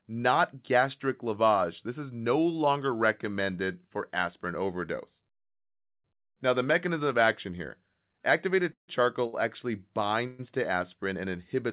not gastric lavage. This is no longer recommended for aspirin overdose. Now, the mechanism of action here activated charcoal actually binds to aspirin and inhibits